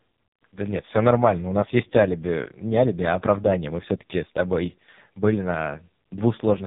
Да нет, все нормально. У нас есть алиби. Не алиби, а оправдание. Мы все-таки с тобой были на двух сложных